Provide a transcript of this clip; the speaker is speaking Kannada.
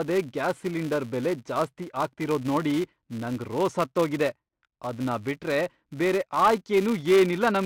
ಪದೇ ಗ್ಯಾಸ್ ಸಿಲಿಂಡರ್ ಬೆಲೆ ಜಾಸ್ತಿ ಆಗ್ತಿರೋದ್ ನೋಡಿ ನಂಗ್ ರೋಸ್ಹತ್ತೋಗಿದೆ, ಅದ್ನ ಬಿಟ್ರೆ ಬೇರೆ ಆಯ್ಕೆನೂ ಏನಿಲ್ಲ